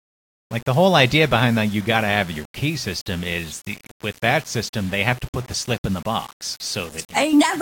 like the whole idea behind that you got to have your key system is the with that system they have to put the slip in the box so that you, he never